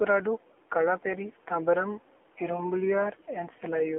Pulikoradu, Kadapperi, Tambaram, Irumbliyur, and Selaiyur.